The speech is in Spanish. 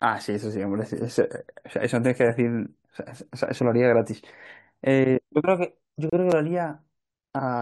Ah, sí, eso sí, hombre. sí, eso, o sea, eso no tienes que decir. o sea, eso, o sea, eso lo haría gratis. Eh, yo creo que, yo creo que lo haría